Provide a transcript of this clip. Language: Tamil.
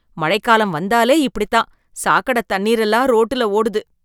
மழைக்காலம் வந்தாலே இப்படித்தான், சாக்கடத் தண்ணீர் எல்லாம் , ரோட்டில் ஓடுது.